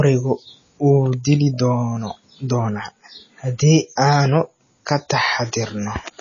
Khamrigu wuu dili doonaa haddii aanu ka taxaddarin.